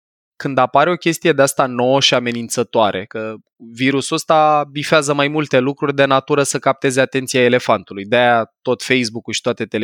când apare o chestie de asta nouă și amenințătoare, că virusul ăsta bifează mai multe lucruri de natură să capteze atenția elefantului. De-aia tot Facebook-ul și toate